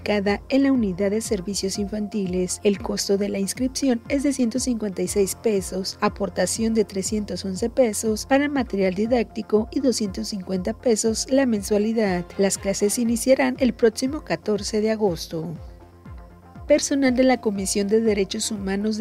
ubicada en la Unidad de Servicios Infantiles. El costo de la inscripción es de 156 pesos, aportación de 311 pesos para material didáctico y 250 pesos la mensualidad. Las clases iniciarán el próximo 14 de agosto personal de la Comisión de Derechos Humanos